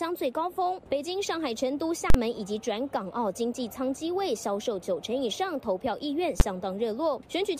乡最高峰。北京、上海、成都、厦门以及转港澳经济舱机位销售九成以上，投票意愿相当热络。选举